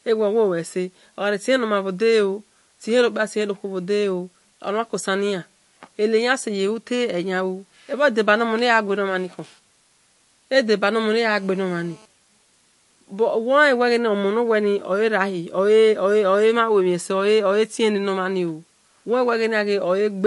Ewe owo lue ese oghare tihe nomha bho deleoo tihe no kpia tihen nokhuo omhan concerni elan eneyanseye lutai oleyan lu ebho debano mhani egha gue nor mhani khon edeba nor mhani egha gbe no mhani wolen wel ghe omono weni ole rahu ole mhan lue mhi ese oleti-hen ne nor mhan nooo wolen wel ghe ole gbe